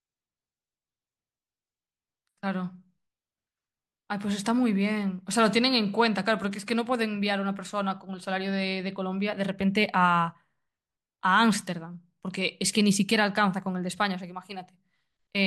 claro. Ay, pues está muy bien. O sea, lo tienen en cuenta, claro, porque es que no pueden enviar a una persona con el salario de, de Colombia de repente a, a Ámsterdam, porque es que ni siquiera alcanza con el de España, o sea que imagínate.